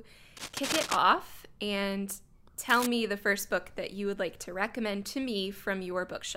kick it off and tell me the first book that you would like to recommend to me from your